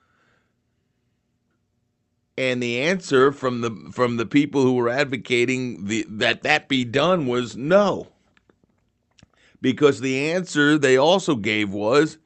And the answer from the from the people who were advocating the, that that be done was no. Because the answer they also gave was